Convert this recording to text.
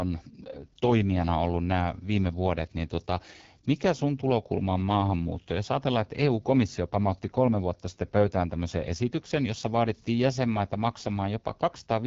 toimijana ollut nämä viime vuodet, niin tota, mikä sun tulokulma on maahanmuutto? Jos ajatellaan, että EU-komissio pamautti kolme vuotta sitten pöytään tämmöisen esityksen, jossa vaadittiin jäsenmaita maksamaan jopa 250